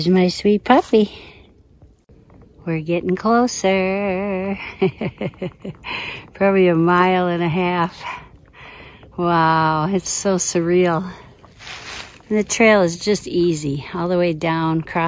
my sweet puppy. We're getting closer. Probably a mile and a half. Wow, it's so surreal. And the trail is just easy all the way down, crossing